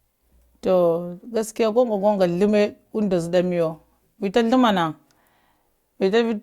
to gaskiya gungonga ghlumma unda zəɗa məyo vitta ghlumma,